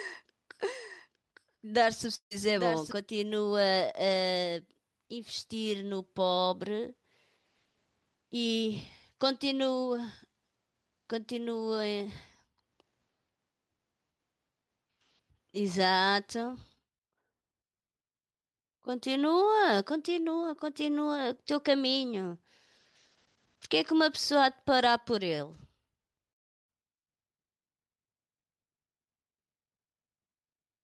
dar subsídios é bom, continua a investir no pobre e continua, continua, exato, continua, continua, continua o teu caminho. Porquê é que uma pessoa há de parar por ele?